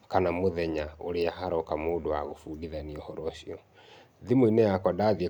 kana mũthenya ũrĩa haroka mũndũ wa gũbundithania ũhoro ũcio. Thimũ-inĩ yakwa ndathiĩ